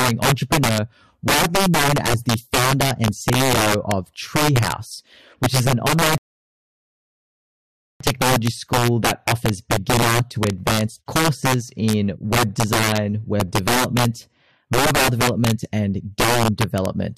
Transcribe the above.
entrepreneur, widely known as the founder and CEO of Treehouse, which is an online technology school that offers beginner to advanced courses in web design, web development, mobile development, and game development.